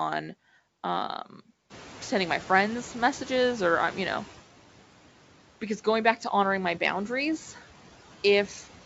on um, sending my friends messages or, um, you know, because going back to honoring my boundaries, if